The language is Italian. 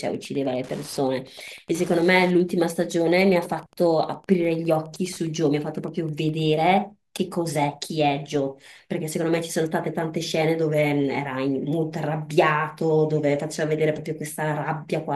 cioè, uccideva le persone. E secondo me l'ultima stagione mi ha fatto aprire gli occhi su Joe, mi ha fatto proprio vedere che cos'è, chi è Joe, perché secondo me ci sono state tante scene dove mh, era in- molto arrabbiato, dove faceva vedere proprio questa rabbia